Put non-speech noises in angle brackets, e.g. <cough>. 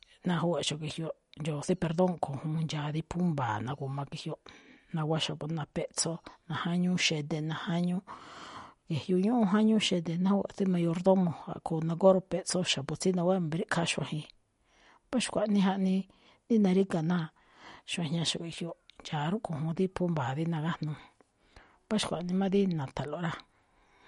<noise> ná júwa̱ꞌxo̱ꞌ ge̱jyoꞌ, ndxo̱o̱ <noise> tsí perdón kho̱ juun ndxa̱a̱ rí phú mba̱a̱ <noise> na̱gu̱ma ge̱jyoꞌ. Naguwá xa̱bo̱ napetso, <noise> najáñúú xede̱, najáñúú, e̱jyoꞌ ñúꞌún jáñúú xede̱ ná júwa̱ꞌ <noise> tsí mayordomo, a̱ꞌkho̱ nagóó rapeꞌtso xa̱bo̱ tsí <noise> naguwá mbríꞌkhá xuajen. Mbá xkuaꞌnii jaꞌnii rí naríga̱ náa xuajñaxo̱ꞌ ge̱jyoꞌ, ndxa̱a̱ rúꞌkho̱ juun dí phú mba̱a̱ rí nagájnuu. Mbá xkuaꞌnii má dí na̱tha̱nlo̱ꞌ rá.